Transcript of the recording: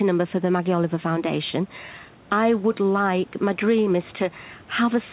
number for the Maggie Oliver Foundation. I would like, my dream is to have a